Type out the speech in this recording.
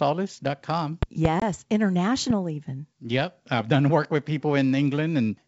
mariorosales.com. Yes, international international even. Yep, I've done work with people in England and